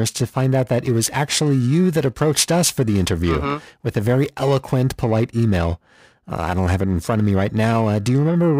to find out that it was actually you that approached us for the interview mm-hmm. with a very eloquent, polite email. Uh, I don't have it in front of me right now. Uh, do you remember